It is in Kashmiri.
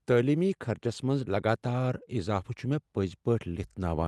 تٲلیمی خرچس منٛز لگاتار اضافہٕ چھ ٗمےٚ پٔزۍ پٲٹھۍ لِتھناوان